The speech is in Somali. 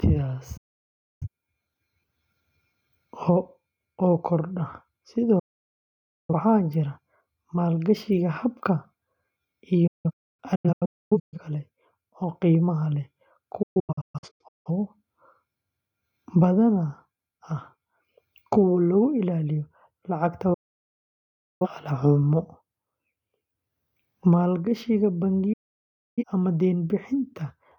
hantidaas oo kordha. Sidoo waxaa jira maalgashiga dahabka iyo alaabooyinka kale ee qiimaha leh, kuwaas oo badanaa ah kuwo lagu ilaaliyo lacagta dhaqaale xumo. Maalgashiga bangiyada ama deyn-bixinta